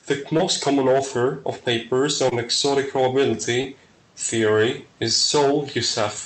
The most common author of papers on exotic probability theory is Saul Youssef.